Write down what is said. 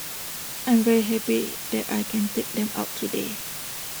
I'm very happy that I can take them out today